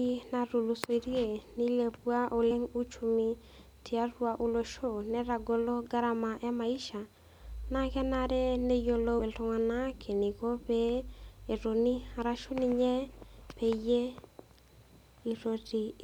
natulusotie nilepua oleng uchumi tiatua olosho netagolo gharama eh maisha na kenare neyiolou iltunganak eniko pee etoni arashu ninye peyie eitoti